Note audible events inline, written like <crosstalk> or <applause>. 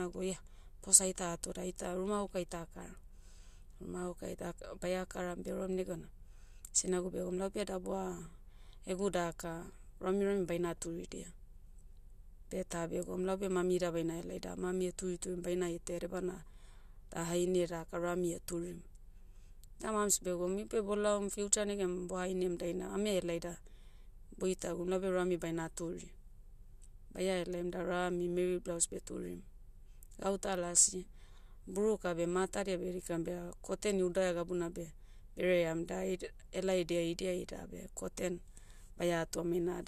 nago ia, pos aita ato da aita ruma gauka aita kara. Ruma gauka aita- baia karam beorem negena, sinagu begoum laube dabua, egu daka, ramirami baina turidia. Beh tabi egoum laube mami ida baina helai da mami turiturim baina itaia edebana, da haine daka rami <hesitation> turim. Da mams beh goum mui beh boulaom future negan, bohainem dainai ame elai da, boitagum laube rami baina turi. Baia helaim da rami meri blouse beh turim. Gauta lasi, buruka beh matadia beh dikam beh koten iudaia gabuna beh, beh ream da elaidia idia ida beh koten, baia atom eina